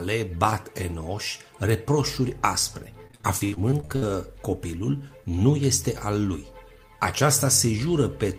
Bat Enoș, reproșuri aspre, afirmând că copilul nu este al lui. Aceasta se jură pe